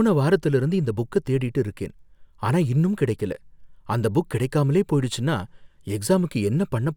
வாரத்துல இருந்து இந்த புக்க தேடிட்டு இருக்கேன், ஆனா இன்னும் கிடைக்கல. அந்த புக் கிடைக்காமலே போயிடுச்சுனா எக்ஸாமுக்கு என்ன பண்ணப்